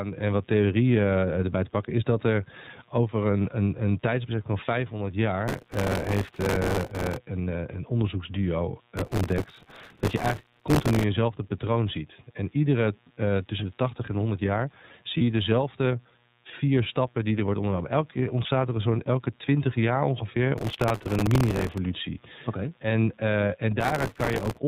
en wat theorieën eh, erbij te pakken, is dat er over een, een, een tijdsbestek van 500 jaar eh, heeft een, een onderzoeksduo ontdekt dat je eigenlijk continu eenzelfde patroon ziet. En iedere tussen de 80 en 100 jaar zie je dezelfde vier stappen die er wordt ondernomen. Elke ontstaat er zo'n elke twintig jaar ongeveer ontstaat er een mini-revolutie. Okay. En, eh, en daaruit kan je ook